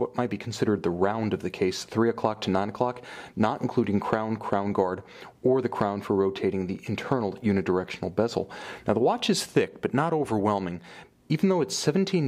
what might be considered the round of the case, 3 o'clock to 9 o'clock, not including crown, crown guard, or the crown for rotating the internal unidirectional bezel. Now, the watch is thick, but not overwhelming. Even though it's 17